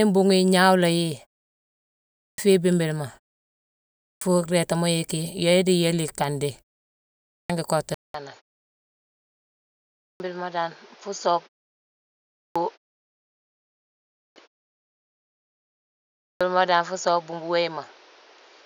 mbhuughune ignaawu la yi, fiibimbilema, ifuu réétamo yicki yéye dii yéye di yéye li ikandi, ringi kottu danane. bimbilema dan, fuu soobe buumbu-buumbu-fiibimbilema dan fuu soobe buumbu wééyema.